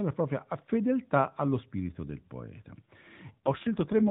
la propria fedeltà allo spirito del poeta. Ho scelto tre